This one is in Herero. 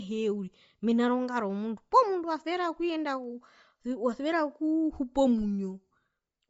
meheemena rongaro yomundu poo mundu wasuvera kuyenda ko ku wasuvera okuu hupa omwinyo